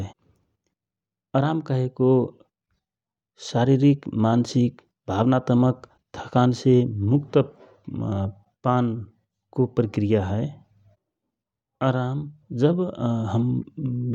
। अराम कहेको शारिरिक, मान्सिक, भावनात्मक थकानसे मुक्त पानको प्रक्रिया हए । अराम जब हम